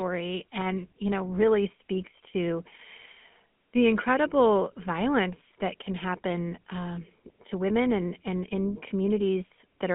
story and, you know, really speaks to the incredible violence that can happen um, to women and, and in communities that